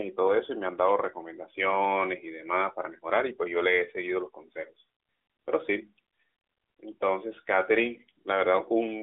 y todo eso, y me han dado recomendaciones y demás para mejorar, y pues yo le he seguido los consejos. Pero sí, entonces, Katherine, la verdad, un